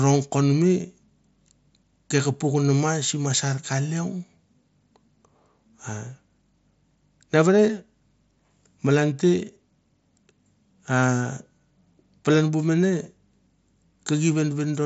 rong konome kek puk nama sim masa ka leong, nevere malan te palan bu mene ke gi venvendon